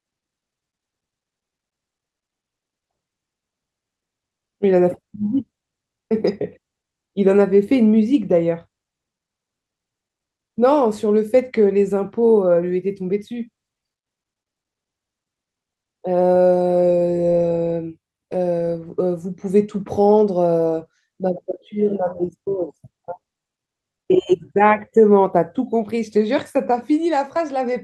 Il en a fait une musique. Il en avait fait une musique d'ailleurs. Non, sur le fait que les impôts euh, lui étaient tombés dessus. Euh, euh, euh, vous pouvez tout prendre, euh, ma voiture, ma maison, Exactement, t'as tout compris. Je te jure que ça t'a fini la phrase, je l'avais